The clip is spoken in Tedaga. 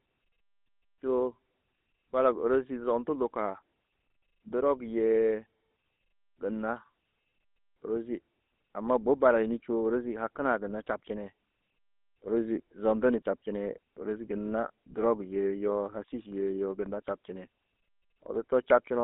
du balak ôrozi-ĩ zondu lôko ha, durog yê gunna ôrozi amma bui barayinî čûwo, ôrozi hakunã gunna čabčini, ôrozi zondu ni čabčini, ôrozi gunna durog yê yoo hašîš yê yoo gunna čabčini. Odu to čabčunoo